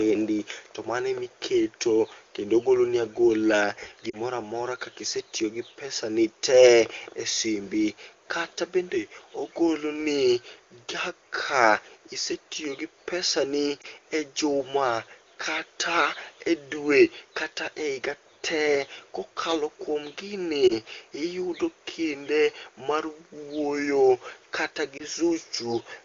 dendi to mano emiketo kendo goloni agola gimoramora kakisetiyo gi pesa ni te e simbi. Kata bende ogoloni kaka isetiyo gi pesa ni e juma kata e dwe kata e higa te. Kokalo kuom gini iyudo kinde mar wuoyo kata gi Zuchu